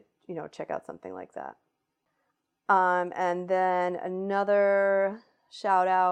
you know check out something like that. Um, and then another shout out